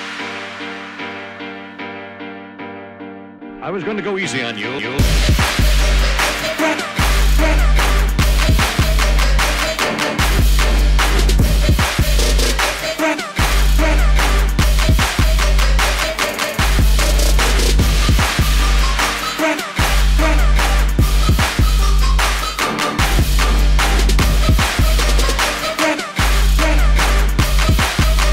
I was going to go easy on you. you.